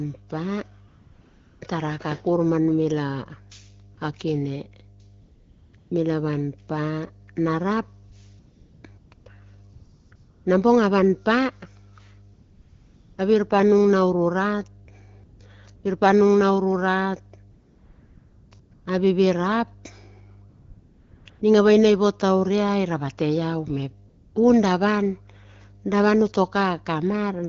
vanpa tar akakur manumila kine mila vanpa narap nabong avan pa avirpa nung na urur rat, virpa nung na ururat. A vivir rap, aning a vaina ivot tour iau. I ravate iau mep u davan, davan uto ka kamar